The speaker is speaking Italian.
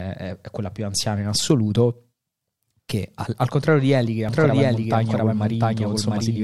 eh, è quella più anziana in assoluto, che al, al, contrario di Eli che ancora va in montagna col marito, insomma si